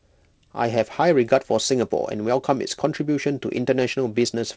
I have high regard for Singapore and welcome its contribution to International business